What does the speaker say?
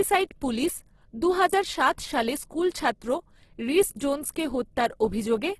police দুহাজার সাত সালে স্কুলছাত্র রিস জোনসকে হত্যার অভিযোগে